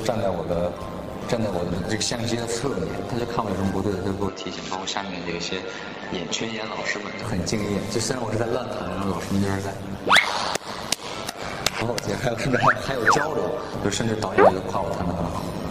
站在我的站在我的这个相机的侧面，他就看我有什么不对的，他就给我提醒。包括下面有一些演群演老师们就很敬业，就虽然我是在乱弹，然后老师们就是在。然后还有甚至还还有交流，就甚至导演都夸我弹得很好，